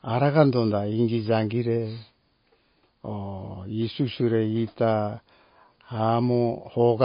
aranga dondai ingi zangire or isusure ita hamo hoga